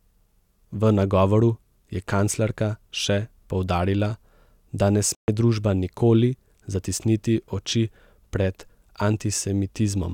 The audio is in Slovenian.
V nagovoru je kanclerka še poudarila, da ne sme družba nikoli zatisniti oči pred antisemitizmom.